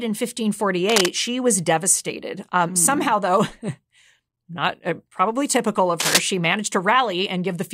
in 1548, she was devastated. Um, mm. Somehow, though, not uh, probably typical of her, she managed to rally and give the